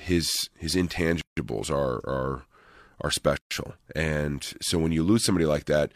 his his intangibles are are are special. And so when you lose somebody like that,